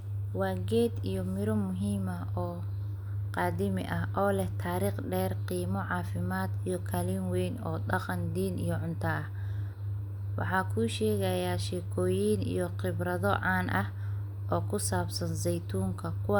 Waa geed iyo miro muhiim ah oo qaadimi ah oo tarikh dheer ,qiimo cafimaad iyo kaalin weyn dhaqan diin iyo cunto ah. Waxaan kuu shegayaa shekoyin iyo khibrado caan ah oo ku saabsan zeytuunka kuwaas